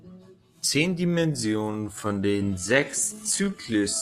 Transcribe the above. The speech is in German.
Zehn Dimensionen, von denen sechs zyklisch